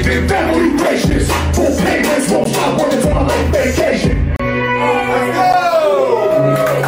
and family gracious. Full payments won't stop working till I'm on vacation. Let's go!